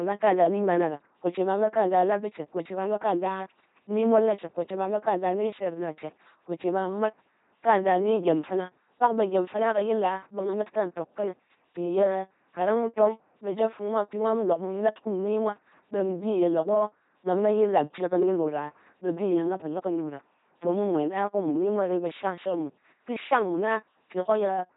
met ka nda ni mana ɗa. Ko ce ɓà met ka nda la bɨ ce. Ko ce bà met ka nda la bɨ ce. Ko ce ɓa met ka nda ni molna ɗa. Ko ce ɓa met ka nɗa ni sherna ce. Ko ce ɓa met ka nda ni gyem fana. Pak ɓe gyem fana nyɨ ka yɨl ɗa ɓe nga met ka tok kɨnɨ. Mpi ye kaɗang mu tong, ɓe jep funu mwa ka pi mwa, ɓe mu lok ɓe mu met ku ni mwa. Ɓe bi ye le ko nga me yɨl ɗa mpi kɨni ɗo ɗa, ɓe bi ye nga po lɨ kɨni ɗo ɗa. Ɓe mu mwen a ko mu ni mwa ɗi, ɓe shanngshɨk mun. Kɨ́ shang mun a mpi ko ye